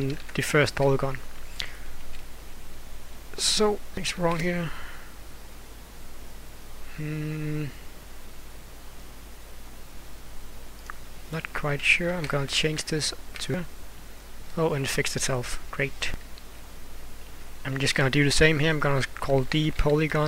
then the first polygon so, something's wrong here. Hmm. Not quite sure. I'm gonna change this to here. Oh, and it fixed itself. Great. I'm just gonna do the same here. I'm gonna call D polygons